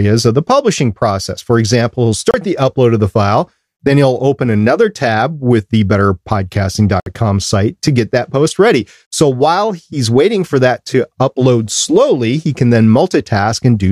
of the publishing process. For example, he'll start the upload of the file, then he'll open another tab with the betterpodcasting.com site to get that post ready. So while he's waiting for that to upload slowly, he can then multitask and do